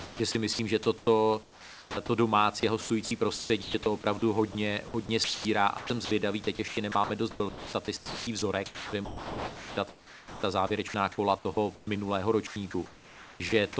Takže si myslím, že toto, eh, to domácí a hostující prostředí, že to opravdu hodně, hodně stírá a jsem zvědavý, teď ještě nemáme dost velký statistický vzorek, samozřejmě můžeme započítat už ta závěrečná kola toho minulého ročníku, že to